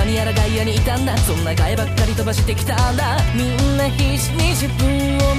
にやら外野にいたんだそんな替えばっかり飛ばしてきたんだみんな必死に自分を